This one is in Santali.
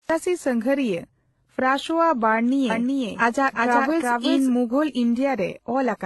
ᱯᱷᱚᱨᱟᱥᱤ ᱥᱟᱸᱜᱷᱟᱨᱤᱭᱟᱹ ᱯᱨᱟᱥᱳᱣᱟ ᱵᱟᱨᱱᱤᱭᱮ ᱟᱡᱟᱜ 'ᱴᱨᱟᱵᱷᱮᱞᱥ ᱤᱱ ᱢᱩᱜᱷᱚᱞ ᱤᱱᱰᱤᱭᱟ" ᱨᱮ ᱚᱞ